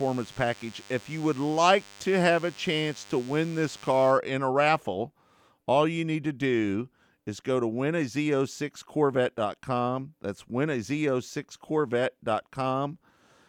performance package. If you would like to have a chance to win this car in a raffle, all you need to do is go to winaz06corvette.com. That's winaz06corvette.com.